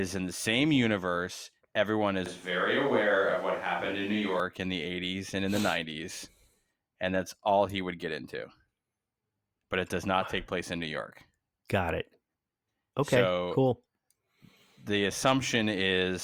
is in the same universe. Everyone is very aware of what happened in New York in the 80s and in the 90s, and that's all he would get into but it does not take place in New York. Got it. Okay, so cool. The assumption is